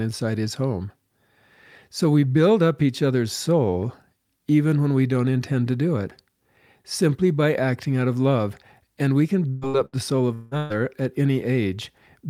inside his home. So we build up each other's soul even when we don't intend to do it, simply by acting out of love. And we can build up the soul of another at any age.